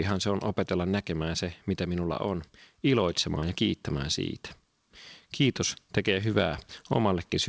se on opetella näkemään se, mitä minulla on, iloitsemaan ja kiittämään siitä. Kiitos tekee hyvää omallekin